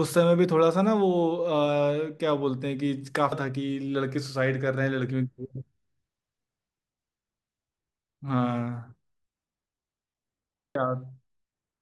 उस समय भी थोड़ा सा ना वो अ, क्या बोलते हैं कि काफी था कि लड़के सुसाइड कर रहे हैं लड़कियों की हाँ क्या